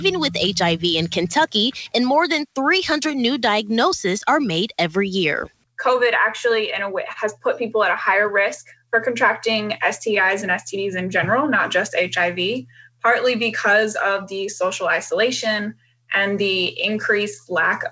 with HIV in Kentucky, and more than 300 new diagnoses are made every year. COVID actually, in a way, has put people at a higher risk for contracting STIs and STDs in general, not just HIV, partly because of the social isolation and the increased lack